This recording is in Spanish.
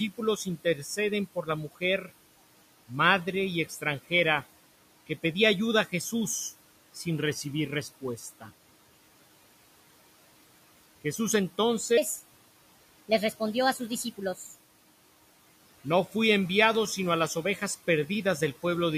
discípulos interceden por la mujer, madre y extranjera, que pedía ayuda a Jesús sin recibir respuesta. Jesús entonces les respondió a sus discípulos, No fui enviado sino a las ovejas perdidas del pueblo de